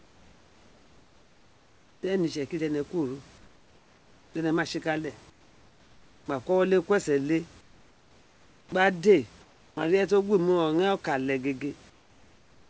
te rén éné itsekiri dan kuwó dr énd má tsikale gba ko éwó lêê gba ko esen lêê gba dí êê wo ma ri ireye ti o guwó mí uwó mó ma ri oko alé gbo gbôné